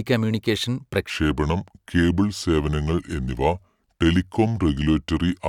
telecommunication, പ്രക്ഷേപണം, cable സേവനങ്ങൾ എന്നിവ ടെലികോം റെഗുലേറ്ററി